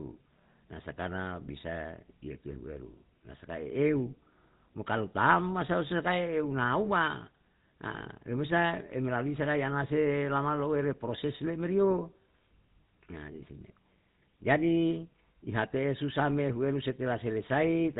na sakana bisae iyetuhe uweru na sakae i eu, mo kalu tam, masa se sakae eunauma, remesa emelalui sadayana selama le proses le meri yo, se me? Jadi iahte'e susah me huwenu setelah selesai,